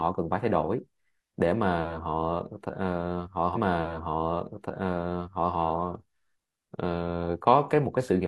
họ cần phải thay đổi để mà họ ờ, họ họ ờ, có cái một cái sự nghiệp